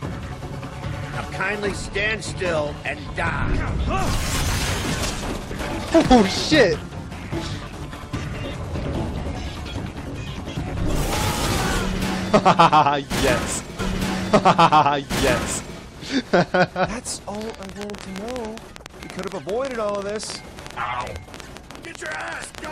Now kindly stand still and die. Oh shit! yes. That's all I wanted to know. We could have avoided all of this. Ow. Get your ass